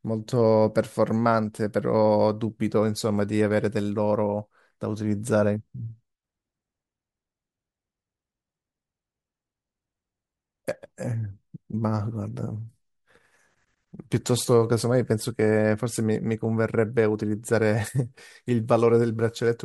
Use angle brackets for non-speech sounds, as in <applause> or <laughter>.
molto performante, però dubito, insomma, di avere dell'oro da utilizzare. Eh, ma guarda, piuttosto, casomai, penso che forse mi, mi converrebbe utilizzare <laughs> il valore del braccialetto